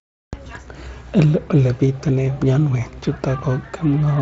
Ole pitune mionwek chutok ko kimwau